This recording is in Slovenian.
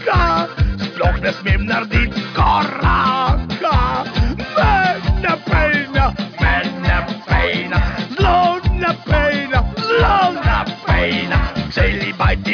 sploh ne smem narediti koraka. Mene pejna, mene pejna, zelo ne pejna, zelo ne pejna, celi bajtini